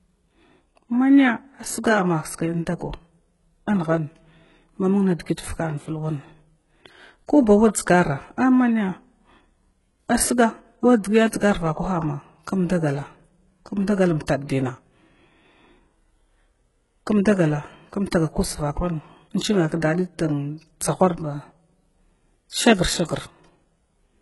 mana asga amma kskai nndagala anha mamung ndgt vakan vuluwa, kobau wadʒgara amma asga wadgi vakwah amma kumdagala kum dagal unta dina kum dagala km tagakusuakwahi inching kdadi dtsaghar ba shagr shagr,